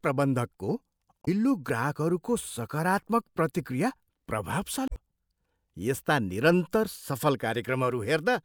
प्रबन्धकको अघिल्लो ग्राहकहरूको सकारात्मक प्रतिक्रिया प्रभावशाली यस्ता निरन्तर सफल कार्यक्रमहरू हेर्दा